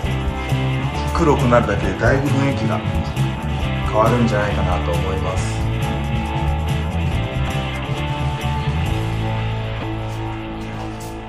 った黒くなるだけでだいぶ雰囲気が変わるんじゃないかなと思います